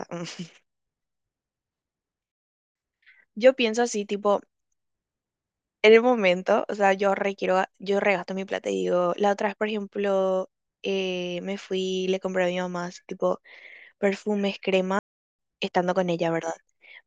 Yo pienso así, tipo, en el momento, o sea, yo requiero, yo regasto mi plata y digo, la otra vez, por ejemplo, eh, me fui, le compré a mi mamá, así, tipo, perfumes, cremas, estando con ella, ¿verdad?